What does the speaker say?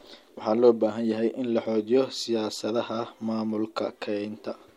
Waxaa loo baahan yahay in la xoojiyo siyaasadaha maamulka kaynta.